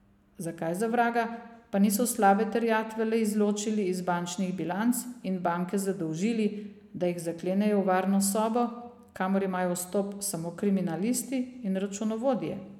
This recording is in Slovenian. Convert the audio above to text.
Zakaj, za vraga, pa niso slabe terjatve le izločili iz bančnih bilanc in banke zadolžili, da jih zaklenejo v varno sobo, kamor imajo vstop samo kriminalisti in računovodje?